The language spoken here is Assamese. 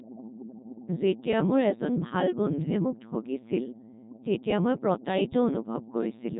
যেতিয়া মোৰ এজন ভাল বন্ধুৱে মোক ঠগিছিল তেতিয়া মই প্ৰতাৰিত অনুভৱ কৰিছিলোঁ।